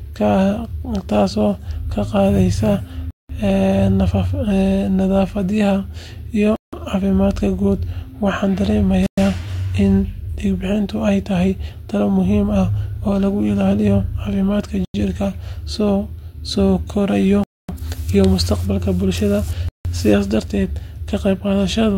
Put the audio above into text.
kor u qaadaysa nadaafadda iyo caafimaadka guud. Waxaan dareemaa in diig bixintu ay tahay tallaabo muhiim ah oo lagu ilaaliyo caafimaadka jiilka soo koraya iyo mustaqbalka bulshada. Sidaas darteed, ka qaybqaadashada